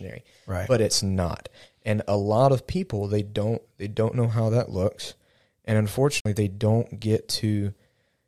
right but it's not and a lot of people they don't they don't know how that looks and unfortunately they don't get to